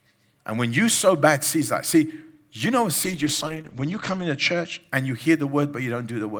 And when you sow bad seeds like, see, you know a seed you're sowing? When you come in a church and you hear the word, but you don't do the